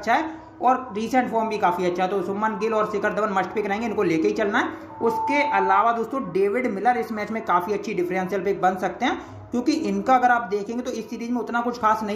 अच्छा है और रिसेंट फॉर्म भी काफ़ी अच्छा है तो सुमन गिल और शिखर धवन मस्ट पिक रहेंगे इनको लेके ही चलना है उसके अलावा दोस्तों डेविड मिलर इस मैच में काफ़ी अच्छी डिफरेंशियल पिक बन सकते हैं क्योंकि इनका अगर आप देखेंगे तो इस सीरीज में उतना कुछ खास नहीं